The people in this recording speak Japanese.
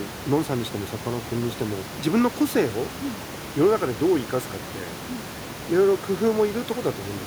のんさんにしてもさかなクンにしても自分の個性を世の中でどう生かすかって、うん、いろいろ工夫もいるとこだと思うんで